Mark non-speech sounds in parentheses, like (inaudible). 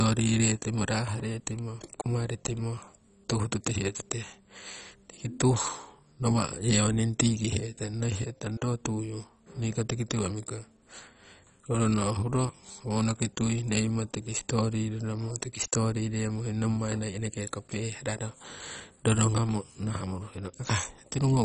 sitori retimo raah retimo kumaritimo tuh tutihe tute. Tiki tuh nawa' yewoning tikihe tong, nohihe tong roo. (noise) tuyu (noise) niiko tiki tiwo mikong owo rono huro (noise) howonoki tui neimo tiki sitori roromo, tiki sitori remmo hoi nommai noi enekeko peeh raro rorongamo nahamo uruherong. akai tirungoko